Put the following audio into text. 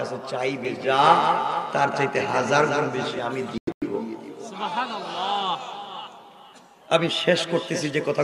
কাছে চাইবে যা তার চাইতে হাজার গুণ বেশি আমি দিয়ে দিব আমি শেষ করতেছি যে